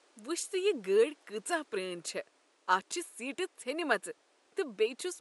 وچھ تہٕ یہ گٲڑۍ کٲژاہ پرٛٲنۍ چھےٚ۔ اتھ چھےٚ سیٖٹہٕ ژھیٚنمژٕ تہٕ بیٚیہ چھس